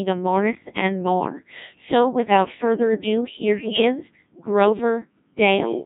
Morris, and more. So, without further ado, here he is, Grover Dale.